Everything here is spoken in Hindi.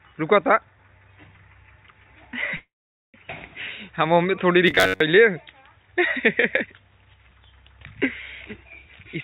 रुको था तो। हम हमें थोड़ी रिकॉर्ड कर लिए